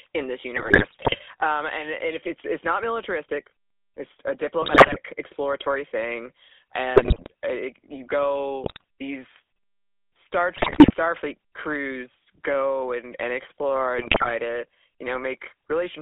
in this universe. Um, and, and if it's it's not militaristic, it's a diplomatic exploratory thing. And uh, it, you go these Star Trek, these Starfleet crews go and, and explore and try to, you know, make relationships